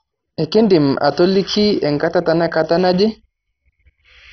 ekindim atoliki enkata tenakata nji